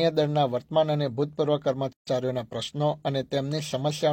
દળના વર્તમાન અને ભૂતપૂર્વ કર્મચારીઓના પ્રશ્નો અને તેમની સમસ્યાઓની